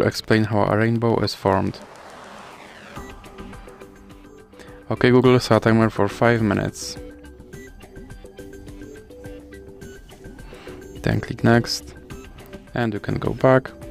explain how a rainbow is formed. Okay Google, set a timer for 5 minutes. Then click next. And you can go back